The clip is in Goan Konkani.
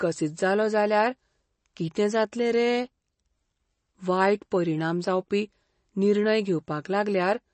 विकसीत जालो जाल्यार कितें जातलें रे? वायट परिणाम जावपी निर्णय घेवपाक लागल्यार